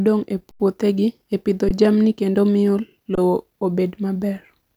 modong' e puothegi e pidho jamni kendo miyo lowo obed maber.